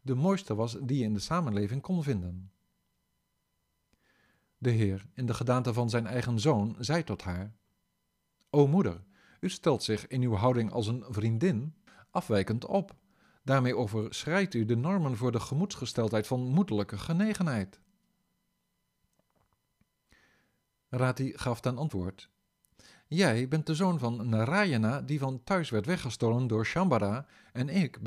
de mooiste was die je in de samenleving kon vinden. De Heer, in de gedaante van zijn eigen zoon, zei tot haar: O moeder, u stelt zich in uw houding als een vriendin afwijkend op. Daarmee overschrijdt u de normen voor de gemoedsgesteldheid van moedelijke genegenheid. Rati gaf ten antwoord: Jij bent de zoon van Narayana die van thuis werd weggestolen door Shambhara, en ik